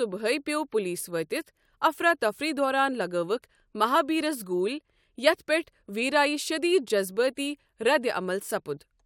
صُبحٲے پیوٚو پلیس وٲتتھ، افراتفری دوران لگٲوٕکھ، مہابیٖرس گوٗلۍ یتھ پیٛٹھ ویٖرایہ شدید جذبٲتی ردعمل سپُد۔